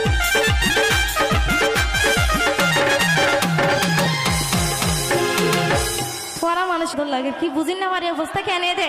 আদর লাগে কি বুঝিন না আমার এই অবস্থা কেন দে